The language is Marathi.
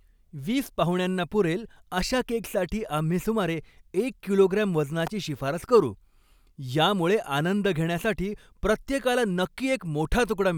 वीस पाहुण्यांना पुरेल अशा केकसाठी आम्ही सुमारे एक किलोग्रॅम वजनाची शिफारस करू. यामुळे आनंद घेण्यासाठी प्रत्येकाला नक्की एक मोठा तुकडा